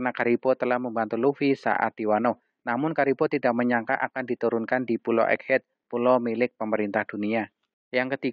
Karibo telah membantu Luffy saat di Wano. Namun Karibo tidak menyangka akan diturunkan di Pulau Egghead, pulau milik pemerintah dunia. Yang ketiga